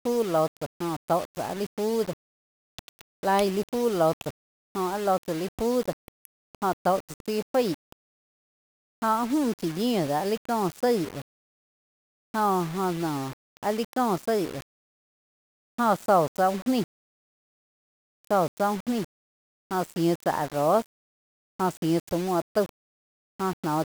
fú ló tsá jó tó tsá áh lai fu doh laig laí fu lo tsá jóh áh lo tsá laí fu doh jóh tóh tsá tsí faí jóa áh múh chá yiu do áh li có zaig de jo-jo noh. Áh li cóh zaig do jóh zóh tsá úh ni, zó tsá úh ni jó zíh tsá arroz jóh zíi tsá muo tau jó nóh